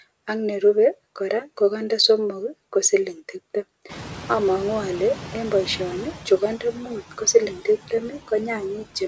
ak nerube koraa kokande somok kosiling tibtem amangu Kole en baishoni chugandet mutkosilg tibtem ko nyanyik